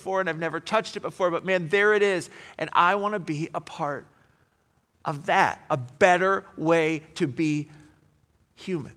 before, and I've never touched it before, but man, there it is. And I want to be a part of that, a better way to be human.